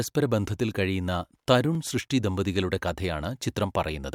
പരസ്പരബന്ധത്തിൽ കഴിയുന്ന തരുൺ, സൃഷ്ടി ദമ്പതികളുടെ കഥയാണ് ചിത്രം പറയുന്നത്.